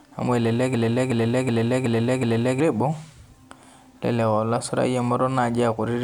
amu elelek aibung , nelelek aa olasurai amu eton naji aa kutitik